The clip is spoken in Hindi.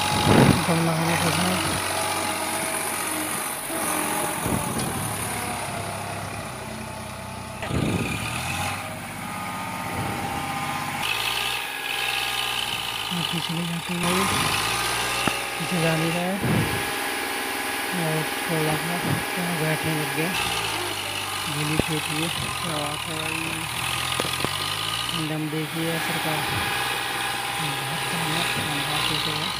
पड़ रहा है चले जाते हुए और पीछे जा नहीं रहा है और थोड़ा सा बैठने लग गया गिली छोटी है तो और दम देखिए सरकार शानदार आवाज़ तो है